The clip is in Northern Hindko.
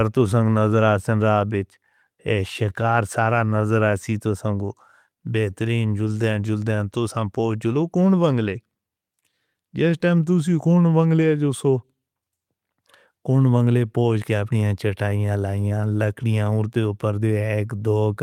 توں سنگ نظر آسن راہ بچ شکار سارا نظر آسی توں سنگو بہترین جردیاں جردیاں توں سنگو پوچ جلو کون ونگ لگے جیستے تسی کون ونگ لگے جسو کون ونگ لگے پوچ کے اپنی چٹائیاں لایاں لکڑیاں اوپر دے ایک دو